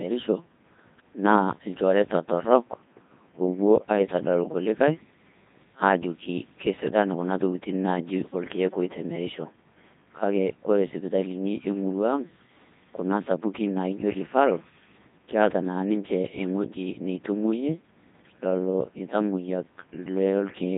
oitemerisho, naa lchoreta torook opoo aitodol kulikai ajoki kesidaan kuna ntokitin naji olkiek oitemerisho. Kaki kore isipitalini emurrua ang kuna sapukin naijo refarol keeta naa ninchee eng'oji neitomoye lelo ntamoyaak lo ilkiek